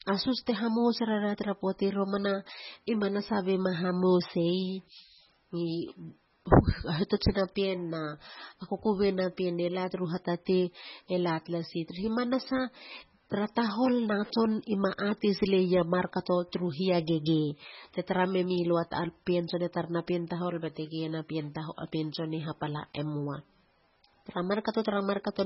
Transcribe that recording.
a sus te hamosera ra tra poati manasa be ma hamoseyi. Hitots na pien na kukubei na pien i la tru hatatei e la talasi. Tra tahol na tson i ma aatei silei a mar kato turu hia gegei. te tara memilu a pien tson e tarena pien tahol bate sei na. e moa. tara markato